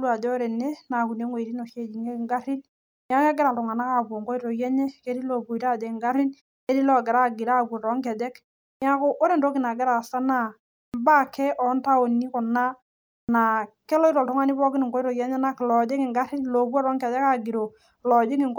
ajo kuna wuejitin oshi ejingieki ngaarrin neeku kegira iltunganak aapuo nkoitoi enye, etii ilopoito aajing nkopisi neeku ore entoki nagira sasa naa baa ake oo taoni kuna naa keloito oltungani pooki nkoitoi